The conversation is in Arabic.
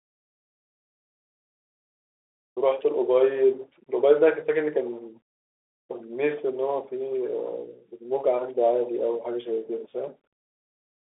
ورحت الأبيض الأبيض ده كنت فاكر إن كان كان ميزته إن هو فيه آه، الموج عنده عالي أو حاجة زي كده صح؟